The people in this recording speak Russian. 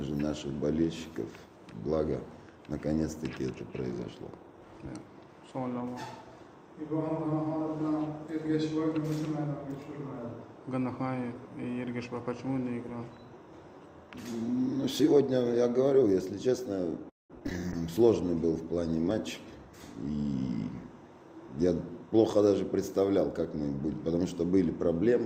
же, наших болельщиков. Благо, наконец-таки это произошло. почему не играл? Ну, сегодня, я говорю, если честно, сложный был в плане матч. И я плохо даже представлял, как мы будем, потому что были проблемы